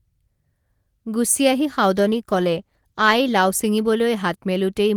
গুচি আহি সাউদনীক কলে আই লাও ছিঙিবলৈ হাত মেলোঁতেই